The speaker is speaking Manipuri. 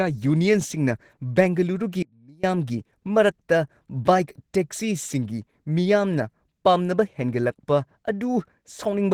ꯌꯨꯅꯤꯌꯟꯁꯤꯡꯅ ꯕꯦꯡꯒꯂꯨꯔꯨꯒꯤ ꯃꯤꯌꯥꯝꯒꯤ ꯃꯔꯛꯇ ꯕꯥꯏꯛ ꯇꯦꯛꯁꯤꯁꯤꯡꯒꯤ ꯃꯤꯌꯥꯝꯅ ꯄꯥꯝꯅꯕ ꯍꯦꯟꯒꯠꯂꯛꯄ ꯑꯗꯨ ꯁꯥꯎꯅꯤꯡꯕ